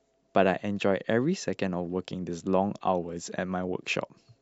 but I enjoy every second of working these long hours at my workshop